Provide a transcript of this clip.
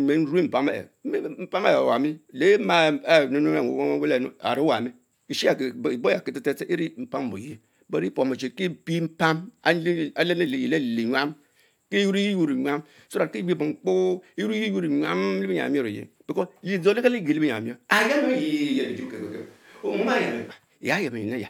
nmeh mpan ehh mpan ehh ehh owami le cha owami le Emir ar nwelle welle ehh ne ane Owami eshieya the the tre me mpam eyeth but epоt clue e-pie-mpan aleni leyiet alle li nya ke pre mpam kie lynor naye yuark enyan so that the yeu bomkpo eymoneye- le bie myans Etsion Emior oyen, belanes ledjor legalent geh le bijom mor oryeh ayeun amil yie yellie beach bejne kem kenn Kan mom aha areyama Ekpa, yeh ya nyin aya